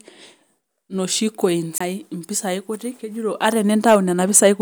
iropiyiani